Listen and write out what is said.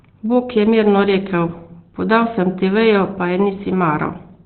Bog je mirno rekel: "Podal sem ti vejo, pa je nisi maral.